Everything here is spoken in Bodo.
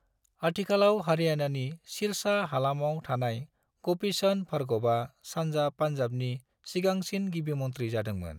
आथिखालाव हरियाणानि सिरसा हालामाव थानाय गोपी चंद भार्गवआ सानजा पंजाबनि सिगांसिन गिबिमंत्री जादोंमोन।